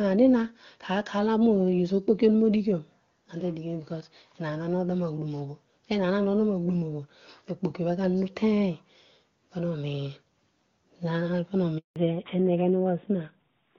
abinon aniha aar olo ara tuno use okpoki onuna odighion pana odigh enaan ana uem aghudum ke naan nanogho zina na ghudunobho okpokibhi kany umiri uteny pana onim pana onir ezo eghe ene gho zina